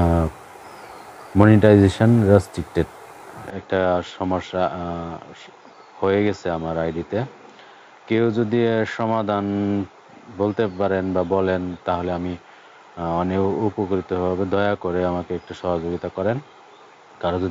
monetisation restricted একটা সমস্যা হয়ে গেছে আমার আইডিতে কেউ যদি সমাধান বলতে পারেন বা বলেন তাহলে আমি অনেক উপকৃত হবে দয়া করে আমাকে একটু সহযোগিতা করেন কারো যদি